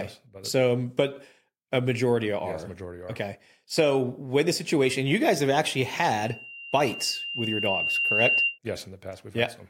Yes, but so, but a majority are. Yes, majority are. Okay. So, with the situation, you guys have actually had bites with your dogs, correct? Yes, in the past we've yeah. had some.